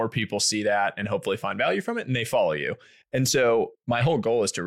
people see that and hopefully find value from it and they follow you and so my whole goal is to